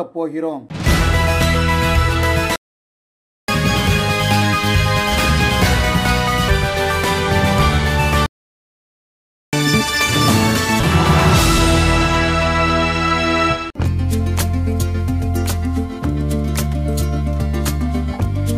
போகிறோம்